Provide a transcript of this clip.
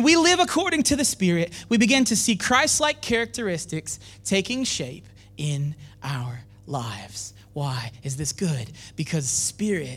we live according to the Spirit, we begin to see Christ like characteristics taking shape in our lives. Why is this good? Because Spirit